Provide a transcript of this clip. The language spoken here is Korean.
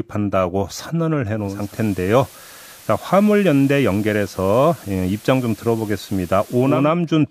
돌입한다고 선언을 해놓은 상태인데요. 자, 화물연대 연결해서 예, 입장 좀 들어보겠습니다. 오남준